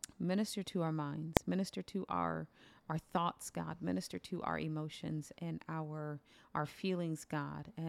minister to our minds, minister to our our thoughts, God. Minister to our emotions and our our feelings, God.